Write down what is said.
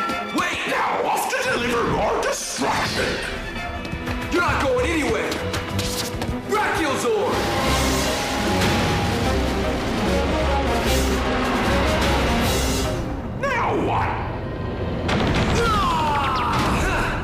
Wait, now off to deliver more destruction! You're not going